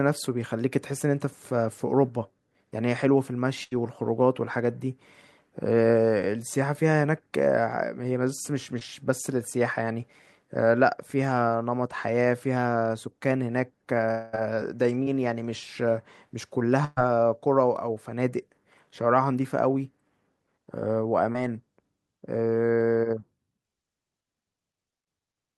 نفسه بيخليك تحس ان انت في في أوروبا يعني هي حلوة في المشي والخروجات والحاجات دي آه، السياحة فيها هناك آه، هي بس مش مش بس للسياحة يعني آه، لا فيها نمط حياة فيها سكان هناك آه، دايمين يعني مش آه، مش كلها قرى أو فنادق شوارعها نظيفة قوي آه، وأمان آه،